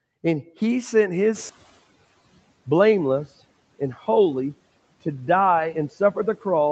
And He sent His blameless and holy, to die and suffer the cross